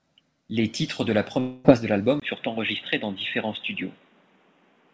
Les titres de la première face de l'album furent enregistrés dans différents studios.